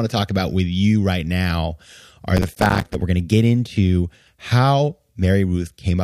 to talk about with you right now are the fact that we're going to get into how Mary Ruth came